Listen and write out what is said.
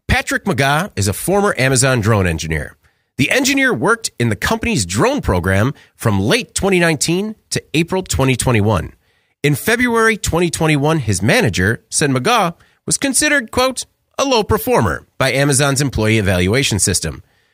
Patrick McGaugh is a former Amazon drone engineer. The engineer worked in the company's drone program from late 2019 to April 2021. In February 2021, his manager, said McGaw, was considered, quote, a low performer by Amazon's employee evaluation system.